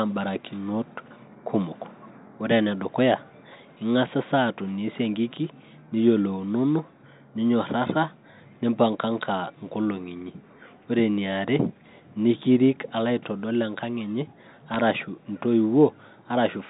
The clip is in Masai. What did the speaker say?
ebarakinot kumok. Ore ene dukuya Eng'asasa aatumo esiankiki, niyiolounono ninyorrarra nimbanganga enkolong'i inyi. Ore eniare nikirik alo aitodol entoiwuoi, arashu Engang' enye arashu